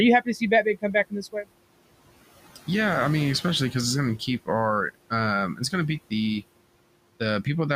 you happy to see Batman come back in this way? Yeah, I mean, especially because it's going to keep our um, it's going to beat the the people